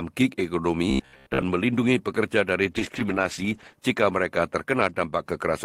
gig ekonomi, dan melindungi pekerja dari diskriminasi jika mereka terkena dampak kekerasan